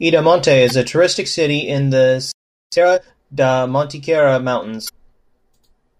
Itamonte is a touristic city in the Serra da Mantiqueira mountains.